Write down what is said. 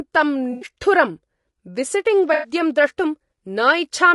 तम् निष्ठुरं, विसिटिंग् वैद्यं द्रष्टुं न इच्छामि।